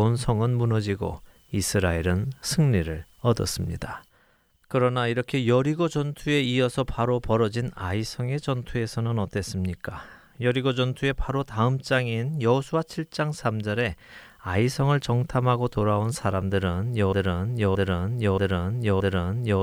성은 무너지고 이스라엘은 승리를 얻었습니다. 그러나 이렇게 여리고 전투에 이어서 바로 벌어진 아이성의 전투에서는 어땠습니까? 여리고 전투의 바로 다음 장인 여수와 7장 3절에 아이성을 정탐하고 돌아온 사람들은